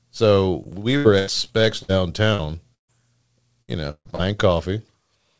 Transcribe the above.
So we were at Spec's downtown, you know, buying coffee,